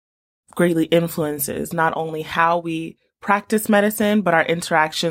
it greatly influences not only how we practice medicine, but our interactions